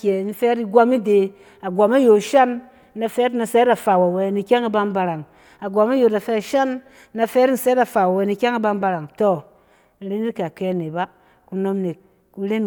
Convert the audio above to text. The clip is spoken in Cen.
in fɛ yit igwɔm ide, agwɔm ayo shan, na fɛ yit na sɛ yit a faw awɛ, ni ikyɛng e ban barang. Agwɔm yong da fɛ shan, na fɛ yit na sɛ yit afaw awɛ, ni ikyɛng e ban barang, tɔ! In ren yit ke akyɛ na bá. Kunom ne ku ren